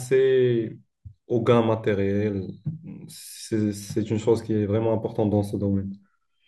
penser aux gains matériels. C'est, c'est une chose qui est vraiment importante dans ce domaine.